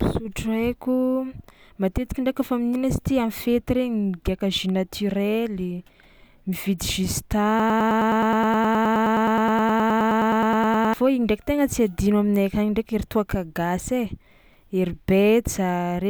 zava-pisotro haiko matetiky ndraiky kaofa amin'ino izy ity am'fety regny migiàka jus naturely, mividy jus star fô igny ndraiky tegna tsy adino aminay akagny ndraiky ery toaka gasy ai, ery betsa,